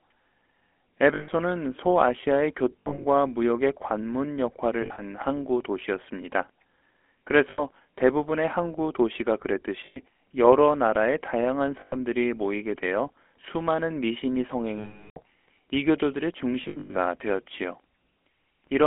에베소는 소아시아의 교통과 무역의 관문 역할을 한 항구 도시였습니다. 그래서 대부분의 항구 도시가 그랬듯이 여러 나라의 다양한 사람들이 모이게 되어 수많은 미신이 성행했고 이교도들의 중심지가 되었지요. 이러한